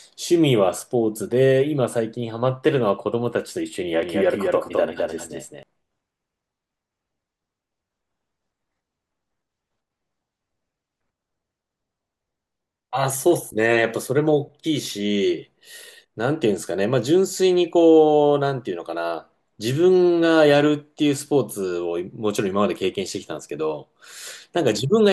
趣味はスポーツで、今最近ハマってるのは子供たちと一緒に野球やることみたいな感じですね。あ、そうですね。やっぱそれも大きいし、なんていうんですかね。まあ、純粋にこう、なんていうのかな。自分がやるっていうスポーツをもちろん今まで経験してきたんですけど、なんか自分が